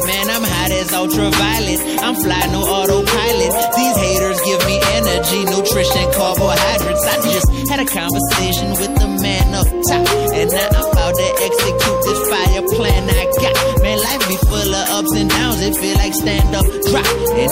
Man, I'm hot as ultraviolet. I'm fly, no autopilot. These haters give me energy, nutrition, carbohydrates. I just had a conversation with the man up top, and now I'm about to execute this fire plan I got. Man, life be full of ups and downs. It feel like stand up, drop. And